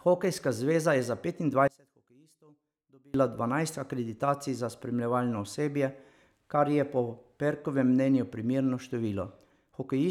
Hokejska zveza je za petindvajset hokejistov dobila dvanajst akreditacij za spremljevalno osebje, kar je po Perkovem mnenju primerno število: 'Hokejisti